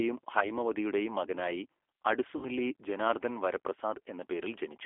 ഹൈമവതിയുടെയും മകനായി അഡുസുമില്ലി ജനാർദൻ വര പ്രസാദ് എന്ന പേരിൽ ജനിച്ചു.